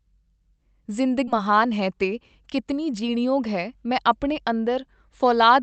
ਜ਼ਿੰਦਗੀ ਮਹਾਨ ਹੈ ਤੇ ਕੀਤਨੀ ਜੀਣਯੋਗ ਹੈ, ਮੈਂ ਆਪਣੇ ਅੰਦਰ ਫੌਲਾਦ